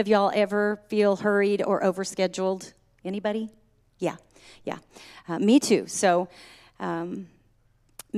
of y'all ever feel hurried or overscheduled? Anybody? Yeah, yeah. Uh, me too. So um,